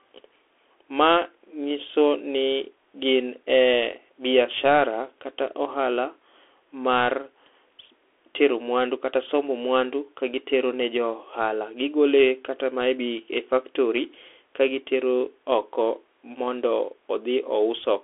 Ma nyiso ni gin e biashara kata ohala mar tero mwandu kata sombo mwandu ka gitero ne jo ohala gigolo kata maybe e factory ka gitero oko mondo odhi ous